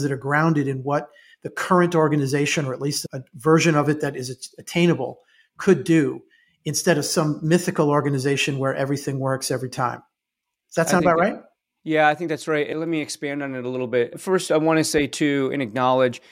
that are grounded in what the current organization, or at least a version of it that is attainable, could do instead of some mythical organization where everything works every time. Does that sound about right? yeah, I think that's right. Let me expand on it a little bit. First, I want to say too and acknowledge